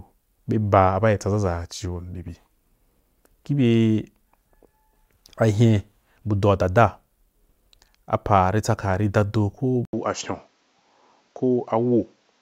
be ba baa ri tsaʒaʒa cio kih bye a hen bu do a daada apa ri tsaka wa ri dado bu afyon ko awoh.